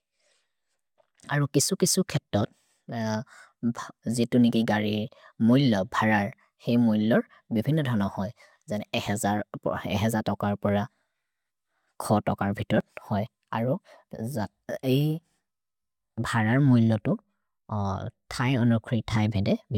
खेतोत् अमे एक् सो बिस् पोर पोर ब एक् सो रुपिस् एखोत् अकर् वितोत् अमे अहजुअ कोरतुर्